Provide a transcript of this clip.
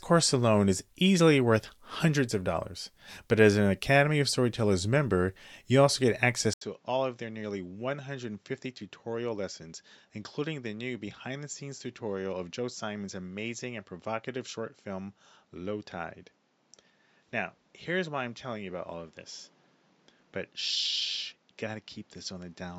course alone is easily worth hundreds of dollars, but as an Academy of Storytellers member, you also get access to all of their nearly 150 tutorial lessons, including the new behind the scenes tutorial of Joe Simon's amazing and provocative short film, Low Tide. Now, here's why I'm telling you about all of this. But shh, gotta keep this on the down